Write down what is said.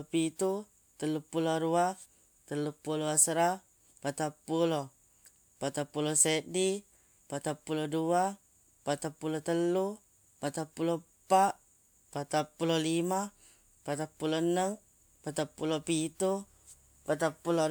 pitu telluppulo aruwa telluppulo asera patappulo patappulo seddi patappulo dua patappulo tellu patappulo eppa patappulo lima patappulo enneng patappulo pitu patappulo